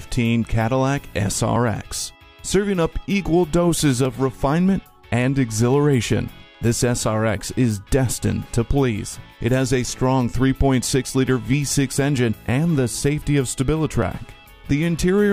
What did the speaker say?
Cadillac SRX, serving up equal doses of refinement and exhilaration. This SRX is destined to please. It has a strong 3.6 liter V6 engine and the safety of StabiliTrak. The interior